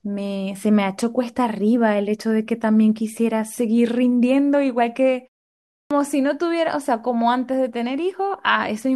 me, se me ha hecho cuesta arriba el hecho de que también quisiera seguir rindiendo igual que... Como si no tuviera, o sea, como antes de tener hijos, ah, eso es